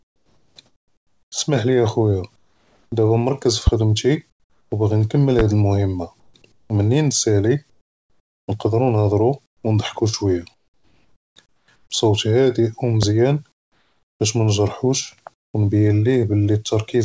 אִסְמַחְלִיָּא חוּיַא דָאבָּה מְרַכְּז פִּי חְ'דְמְתִי וּבָאגִי נְכַּמֶּל הָאד אֶלְמֻהִמָּה, מִנִין נְסַאלִי נְקַדְרוּ נְהַדְרוּ וּנְדַחְקוּ שְוַיָּה, בִּצוֹת הָאדֵא וּמְזְיָּאן בַּאש מַנְגְ'רַחֻוּש וּנְבַּיֵּן לִיה בִּלִּי אֶתְּתַרְכִּיז